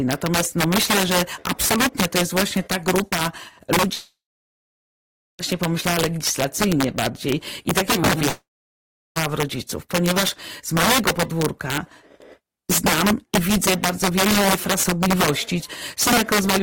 Natomiast no myślę, że absolutnie to jest właśnie ta grupa ludzi, właśnie pomyślała legislacyjnie bardziej. I tak jak mhm. mówię, w rodziców, ponieważ z mojego podwórka znam i widzę bardzo wiele niefrasobliwości. Synek rozwalił